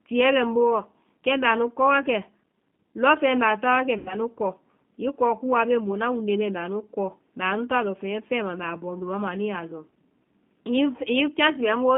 Tiɛɛ bɛ ŋ booɔ kɛ mbɛ anu kɔ wa kɛ, lɔŋfeŋɛ mbɛ a taa wakɛ anu kɔ. Hiŋi kɔ́ɔ kuwaa be mbɛ ŋ boo, na wunde mae mbɛ anu kɔ, mbɛ anu ta lɔŋfeŋɛ fɛma mbɛ a bɔŋ lumaã ma anu yaa lɔŋ. Hiŋi hiŋi keasi bɛ ŋ booɔ,